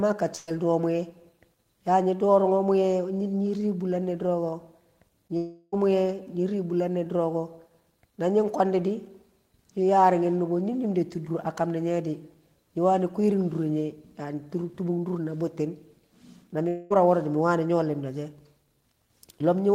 ma ka̱cci̱re̱l do̱ mu̱ye̱ nyi̱ wani̱ do̱ ru̱ng mu̱ye̱ nyi riking buller ne duroko na nying kwang di nubu nyim nyimde tudu a kaminu nye di nyi̱ wani̱ kwi dure nye nyi̱ wani tubun dur na buting na kura woro di mi wani nyo lima she. Lo̱b nyi̱